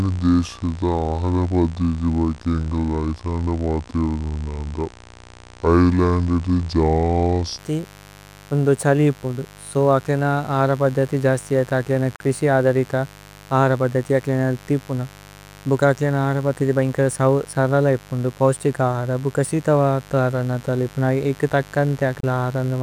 ദേസിത അഹര പദ്ദിഥി। ബൈക് ഏന്ഗല് ഐഥന ദ ബതി അദുന് അന്ദ ഇരേലന്ദ്। ജസ്തി ഛലിപുന്ദു സോ അകിലേന അഹര പദ്ദിഥി। ജസ്തി ഏത അകിലേന ക്രിസി അദരിത അഹര പദ്ദിഥി। അകിലേന തിപുന ഭുക്ക അകിലേന അഹര പദ്ദിഥി। ബൈന്കര സരല ഇപുന്ദു പൌസ്തിക അഹര ബുക്ക। സിത വത അഹരന് അതല് ഇപുന ഏകു തക്കന്ഥി। അകില അഹരന് അനു